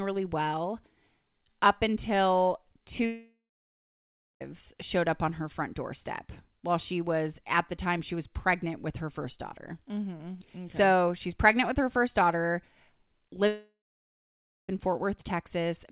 really well up until two detectives showed up on her front doorstep while she was at the time she was pregnant with her first daughter. Mm-hmm. Okay. So she's pregnant with her first daughter, living in Fort Worth, Texas,